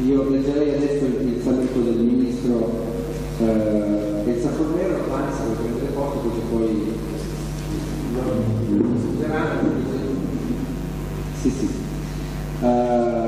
Sì, sì. Uh,